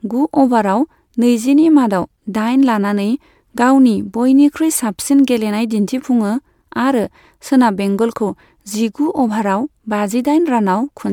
गु अभाराव नैजिनि मादाव दाइन लानानै गावनि बयनिख्रुइ साबसिन गेलेनाय दिन्थिफुङो आरो सोनाब बेंगलखौ जिगु अभाराव बाजिदाइन रानआव